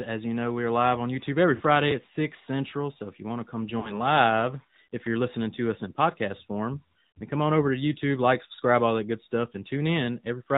As you know, we are live on YouTube every Friday at 6 Central. So if you want to come join live, if you're listening to us in podcast form, then come on over to YouTube, like, subscribe, all that good stuff, and tune in every